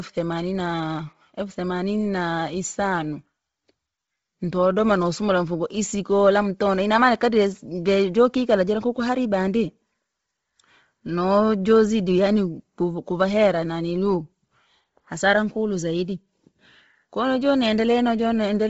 elfu themanini naa elfu thamaninini na isanu, ntodoma nasumula mufuko isikoo lamtando inamaana kadri yasi jokikala jirankuku haliba andi, nojozidi yaani kuvahera naniliu hasara nkulu zaidi. Koo nojo nendelea noja nendelea